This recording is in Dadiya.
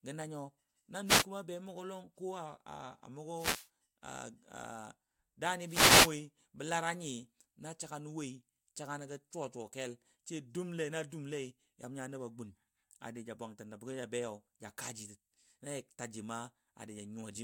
na səganɔ wɔ a daa ni gəm bɔ yim wo a lara nyi na yʊwa gɔ ba sʊ wɔi sai səganɔ dʊm lei. adi nəba gʊn ja bwan tən nəbgɔ. ja kaaji la da tajii ma